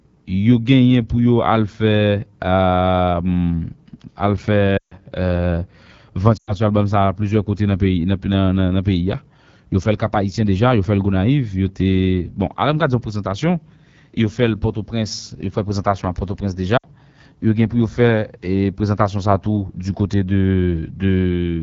il a gagné pour yo 24 euh, euh, albums à plusieurs côtés dans le pays. Dans, dans, fait le cap haïtien déjà, a fait le il yo été... Bon, alam ka vais présentation, yo fait le Port-au-Prince, la présentation à Port-au-Prince déjà yo gen pou yo fè e du côté de,